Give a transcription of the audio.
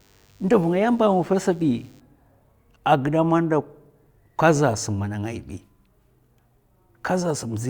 Nduv ngaya mba wufè sabi a gidè man dok, ka za sam mana ngay bi, ka za sam ndzi